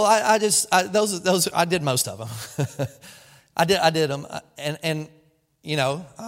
I, I just, I, those, those, I did most of them. I did, I did them. Uh, and, and, you know, I'm,